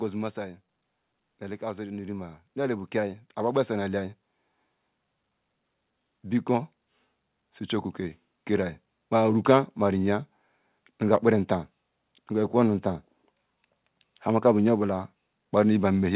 guzi massal nue li ka azinurima nu eli bu teai aba kpa esoi nu elia bikon so chioki ke ral ma ranka mari yin nugal aporim tan nkolin tan kbanu essiri